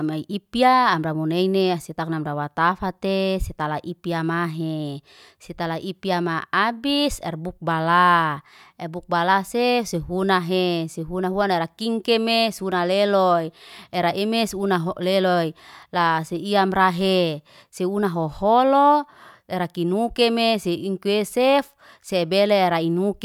hamai ipiaa, amra munai ne setakna amra watafate setelaiya ipia mahe. Setalaiya ipiaa ma abis, arbukbalaa. Ebukbala se sehuna he, sefuna huan dara kingkeme suna leloy. Era emis una ho leloy, la se iyam rahe. Sehuna hoholo, era kinuke me seingke me, se ingkwe sef. Sebelai raing